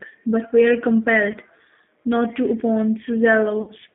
but were compelled not to upon Suzzallo's